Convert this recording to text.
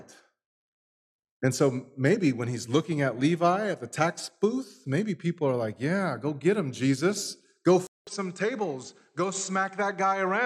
And so maybe when he's looking at Levi at the tax booth, maybe people are like, yeah, go get him, Jesus. Go flip some tables. Go smack that guy